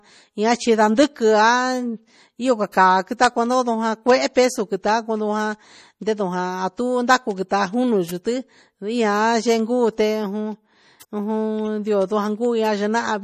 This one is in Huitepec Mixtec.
a chi ra ndiquia yuvaca ticuatu nundo cuehe pesu quita su pua ndendo jaa a tu ndacu quita jun yuti via xencuu te jun ndioo jaan ndu ndia ja xanahan